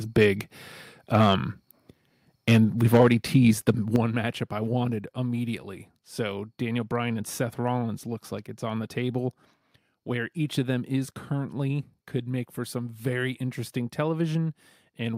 big. Um, and we've already teased the one matchup I wanted immediately. So Daniel Bryan and Seth Rollins looks like it's on the table, where each of them is currently could make for some very interesting television, and